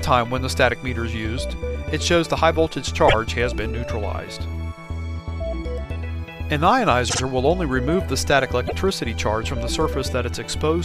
time when the static meter is used, it shows the high voltage charge has been neutralized. An ionizer will only remove the static electricity charge from the surface that it's exposed